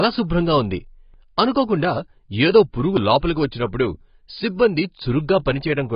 శుభ్రంగా ఉంది, అనుకోకుండా ఏదో పురుగు లోపలికి వచ్చినప్పుడు సిబ్బంది చురుగ్గా పని చెయ్యటం